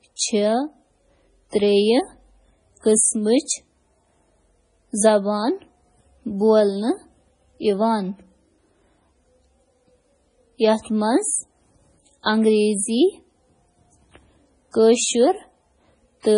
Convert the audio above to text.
چھِ ترٛےٚ زبانہٕ بولنہٕ یِوان، کشمیری، اردو تہٕ انگریزی۔ زٕ ممبر ٲسۍ